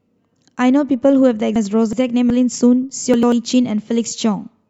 I know people who have the exact name as Rosaline Soon Siow Lee Chin and Felix Cheong